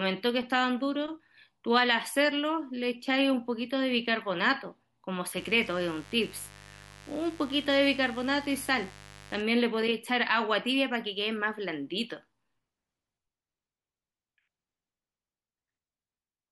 comentó que estaban duros, tú al hacerlo le echáis un poquito de bicarbonato como secreto, es un tips. Un poquito de bicarbonato y sal. También le podéis echar agua tibia para que quede más blandito.